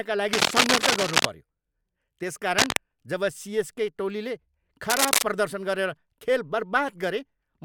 लागि सङ्घर्ष गर्नुपऱ्यो। त्यसकारण, जब सिएसके टोलीले खराब प्रदर्शन गरेर खेल बर्बाद गरे,